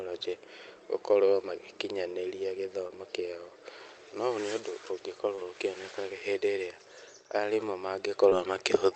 gũkorwo magĩkinyanĩria gĩthomo kĩao, no ũũ nĩ ũndũ ũngĩkorwo ũkĩoneka hĩndĩ ĩrĩa arimũ mangĩkorwo makĩhũthĩra